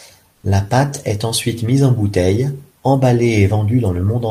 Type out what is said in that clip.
La pâte est ensuite mise en bouteille, emballée et vendue dans le monde